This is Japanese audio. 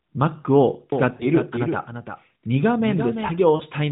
Mac を使っいるあなた、2画面で作業したいな